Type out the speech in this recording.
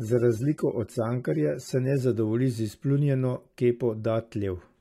Za razliko od Cankarja se ne zadovolji z izpljunjeno kepo datljev.